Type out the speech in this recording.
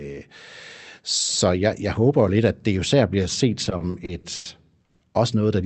så jeg, jeg håber jo lidt, at det jo især bliver set som et også noget, der